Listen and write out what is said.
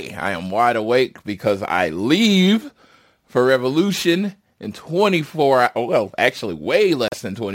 I am wide awake because I leave for Revolution in 24 well, actually way less than